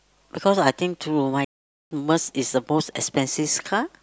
because I think through my Merz is the most expensive car